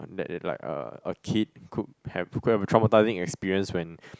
that that like uh a kid could have could have a traumatising experience when